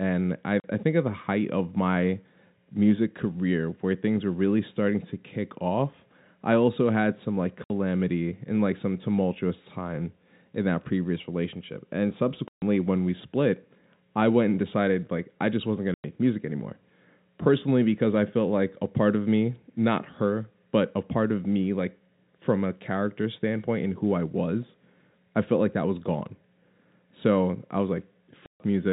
and I, I think at the height of my music career, where things were really starting to kick off, I also had some like calamity and like some tumultuous time in that previous relationship. And subsequently, when we split, I went and decided like I just wasn't gonna make music anymore. Personally, because I felt like a part of me, not her, but a part of me, like from a character standpoint and who I was, I felt like that was gone. So I was like, fuck music.